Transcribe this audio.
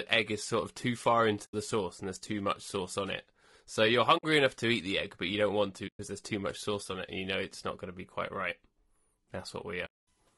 egg is sort of too far into the sauce and there's too much sauce on it so you're hungry enough to eat the egg but you don't want to because there's too much sauce on it and you know it's not going to be quite right that's what we